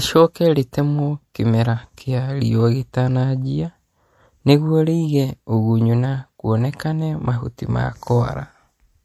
Rĩcoke rĩtemwo kĩmera kĩa riũa gĩtananjia nĩguo rĩige ũgunyu na kuonekane mahuti ma kũala